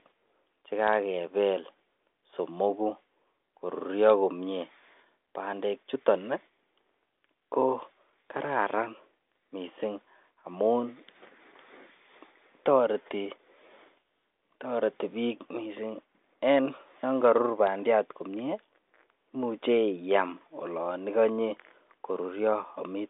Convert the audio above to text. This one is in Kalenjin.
chekakebel somoku koruryo komie, pandek chuton nii ko kararan missing amun toreti toreti bik Missing en yon korur pandiat komie imuche I am olon ikonyee koruryo